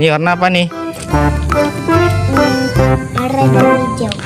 Ini warna apa nih?